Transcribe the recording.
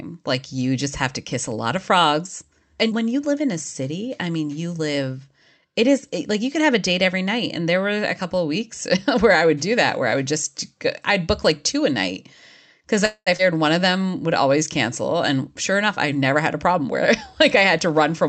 Like you just have to kiss a lot of frogs. And when you live in a city, I mean, you live it is it, like you could have a date every night and there were a couple of weeks where i would do that where i would just i'd book like two a night because i figured one of them would always cancel and sure enough i never had a problem where like i had to run from